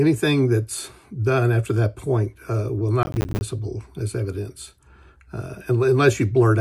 anything that's done after that point uh, will not be admissible as evidence uh, unless you blurt